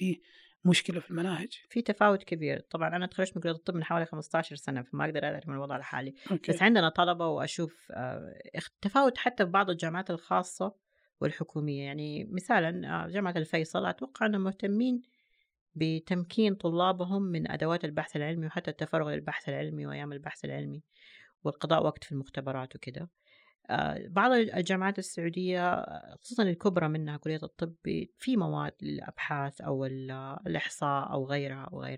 فيه مشكله في المناهج؟ في تفاوت كبير، طبعا انا تخرجت من كليه الطب من حوالي 15 سنه فما اقدر اعرف من الوضع الحالي، أوكي. بس عندنا طلبه واشوف آه، تفاوت حتى في بعض الجامعات الخاصه والحكوميه، يعني مثالا آه، جامعه الفيصل اتوقع انهم مهتمين بتمكين طلابهم من ادوات البحث العلمي وحتى التفرغ للبحث العلمي وايام البحث العلمي والقضاء وقت في المختبرات وكذا. آه، بعض الجامعات السعودية آه، خصوصا الكبرى منها كلية الطب في مواد للأبحاث أو الإحصاء أو غيرها أو